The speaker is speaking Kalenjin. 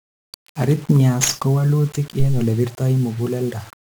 arrhythmias ko walutik en ole birtoi muguleldo